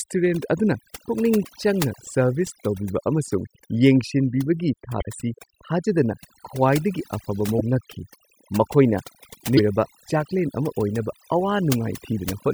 restaurant ꯑꯗꯨꯅ ꯄꯨꯛꯅꯤꯡ ꯆꯪꯅ ꯁꯔꯚꯤꯁ ꯇꯧꯕꯤꯕ ꯑꯃꯁꯨꯡ ꯌꯦꯡꯁꯤꯟꯕꯤꯕꯒꯤ ꯊꯥꯛ ꯑꯁꯤ ꯊꯥꯖꯗꯅ ꯈ꯭ꯋꯥꯏꯗꯒꯤ ꯑꯐꯕ ꯉꯛꯈꯤ; ꯃꯈꯣꯏꯅ ꯑꯣꯏꯔꯕ ꯆꯥꯛꯂꯦꯟ ꯑꯃ ꯑꯣꯏꯅꯕ ꯑꯋꯥ ꯅꯨꯡꯉꯥꯏ ꯊꯤꯗꯅ